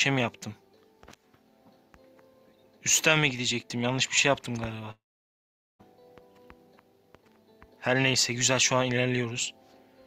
şey mi yaptım? Üstten mi gidecektim? Yanlış bir şey yaptım galiba. Her neyse güzel şu an ilerliyoruz.